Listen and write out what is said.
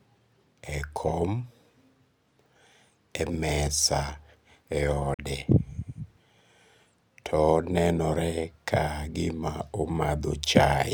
e kom e mesa e ode, to onenore kagima omatho chaye,